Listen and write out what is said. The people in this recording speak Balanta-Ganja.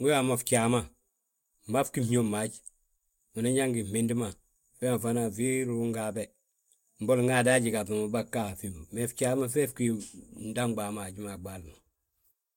ndu uyaa mo fjaa ma fmafgi fñób ma haaj, unan yaa ngi fmindi ma, fee ma fana fii ruŋ ga habe. Bolo nda adaaji gaŧ mo habo, bâgaafi, mee fjaa ma feefgi fndaŋ bâa ma a ɓaali ma.